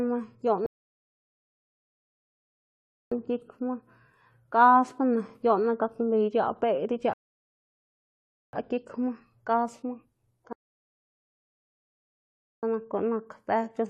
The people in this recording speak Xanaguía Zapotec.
gioꞌn gikma gasmana, gioꞌnu gak mbi ic̲h̲aꞌ beꞌd ic̲h̲aꞌ gikma, gaxma xka nak guꞌn nak bëg